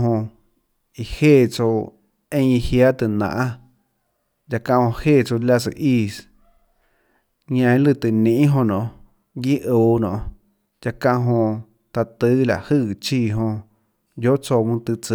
jonã iã jéã tsouã einã jiáâ tùhå nanê guiaâ çáhã jonã jéã tsouã láhã tsùå íãs ñanã iâ lùã tùhå ninê jonã nionê guiâ uå nionê guiaâ çáhã jonã taã tùâ liáhå jøè chíã jonã guiohà tsouã mønâ tùhå